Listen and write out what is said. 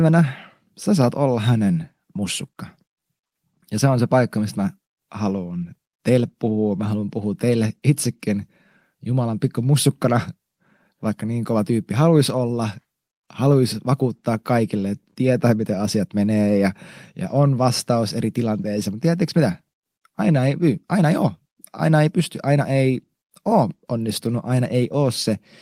sä saat olla hänen mussukka. Ja se on se paikka, mistä mä haluan teille puhua. Mä haluan puhua teille itsekin Jumalan pikku mussukkana, vaikka niin kova tyyppi haluaisi olla. Haluaisi vakuuttaa kaikille, että tietää, miten asiat menee ja, ja on vastaus eri tilanteisiin. Mutta tiedätkö mitä? Aina ei, aina ei ole. Aina ei pysty, aina ei ole onnistunut, aina ei ole se